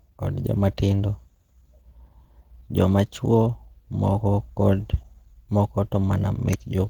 kod jomatindo, jamachuo moko kod moko to moko to mana mek